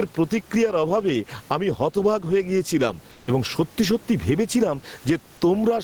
প্রতিক্রিয়ার অভাবে আমি হতবাক হয়ে গিয়েছিলাম এবং সত্যি সত্যি ভেবেছিলাম যে তোমরা